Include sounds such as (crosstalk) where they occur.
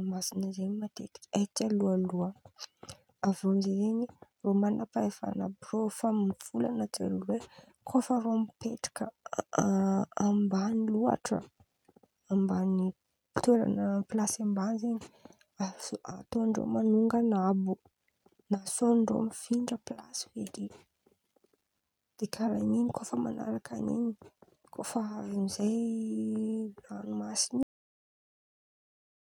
ran̈omasin̈a zen̈y matetiky hay tsialohaloha, avy eo amizay zen̈y irô man̈apaefan̈a àby irô efa mivolan̈a tsialohaloha oe kô fa mipetraka (hesitation) amban̈y loatra, amban̈y toeran̈a plasy amban̈y zen̈y ataondreo man̈onga an̈obo na asaindreo mifindra plasy feky, de karàha in̈y kô fa man̈araka an̈iny kô fa avy amizay ran̈omasin̈a